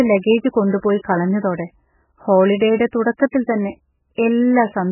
luggage കൊണ്ടുപോയി കളഞ്ഞതോടെ ഹോളിഡേയുടെ തുടക്കത്തിൽ തന്നെ എല്ലാ